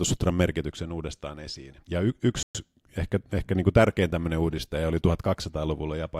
lootussutran merkityksen uudestaan esiin. Ja y- yksi ehkä, ehkä niin kuin tärkein tämmöinen uudistaja oli 1200-luvulla